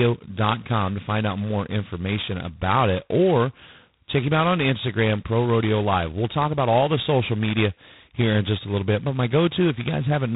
to find out more information about it or Check him out on Instagram, Pro Rodeo Live. We'll talk about all the social media here in just a little bit. But my go to, if you guys haven't